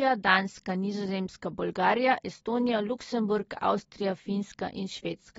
Danska, Nizozemska, Bolgarija, Estonija, Luksemburg, Avstrija, Finska in Švedska.